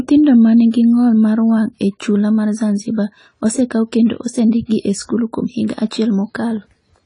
Nyithindo ma nigi ng’ol mar wang' e chula mar Zanzibar osekaw kendo osendikigi e skul kuom higa achiel mokalo.